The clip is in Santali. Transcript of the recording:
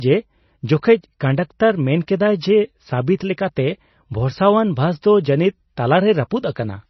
ᱡᱮ ᱡᱚᱠᱷᱮᱡ ᱠᱚᱱᱰᱟᱠᱴᱚᱨ ᱢᱮᱱ ᱠᱮᱫᱟᱭ ᱡᱮ ᱥᱟᱹᱵᱤᱠ ᱞᱮᱠᱟᱛᱮ ᱵᱷᱚᱨᱥᱟᱣᱟᱱ ᱵᱟᱥ ᱫᱚ ᱡᱟᱹᱱᱤᱡ ᱛᱟᱞᱟ ᱨᱮ ᱨᱟᱹᱯᱩᱫ ᱟᱠᱟᱱᱟ ᱾